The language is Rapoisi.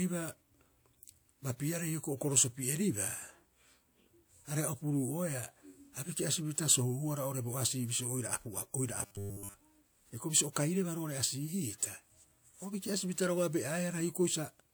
ageribaa bapiarei hioko'i o korosopieribaa areha opuruu'oeaa, a biki'asipita sohuhuara oo'ore bo asii bisio oira apu oira apuhua. Hioko'i bisio oira kairebaa roo'ore asii'iita, o a biki'asipita roga'a be'aehara hioko'i sa